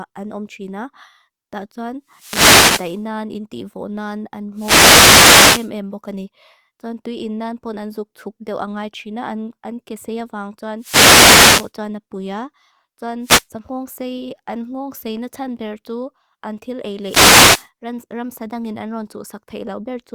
tuan